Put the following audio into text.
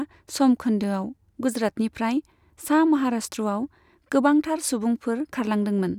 समखोन्दोआव गुजरातनिफ्राय सा महाराष्ट्रआव गोबांथार सुबुंफोर खारलांदोंमोन।